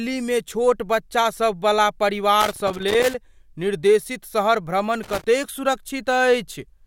दिल्लीमे छोट बच्चासभवला परिवारसभ लेल निर्देशित शहर भ्रमण कतेक सुरक्षित अछि?